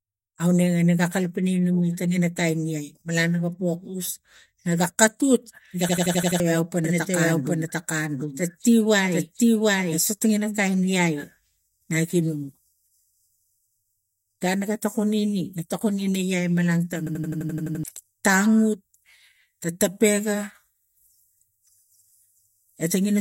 Aunenge nega kalapangi ta tiai a suti na ta kam ia tangut ta tepaga atinge na